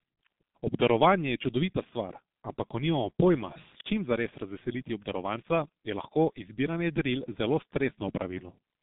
Obdarovanje je čudovita stvar, ampak ko nimamo pojma, s čim zares razveseliti obdarovanca, je lahko izbiranje daril zelo stresno opravilo.